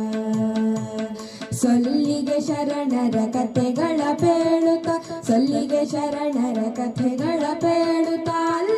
ಸೊಲ್ಲಿಗೆ ಶರಣರ ಕಥೆಗಳ ಪೇಳುತ್ತ ಸೊಲ್ಲಿಗೆ ಶರಣರ ಕಥೆಗಳ ಪೇಳು